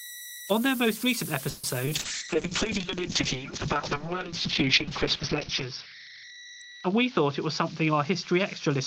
On their most recent episode, they've included an interview about the Royal Institution Christmas lectures, and we thought it was something our History Extra